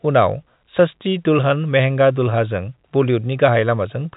उनाव 'सस्ती दुल्हन महेंगा दुल्हा' जों बलीवुडनि गाहाय लामाजों